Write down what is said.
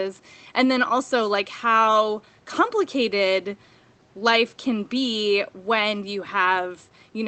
And then also like how complicated life can be when you have, you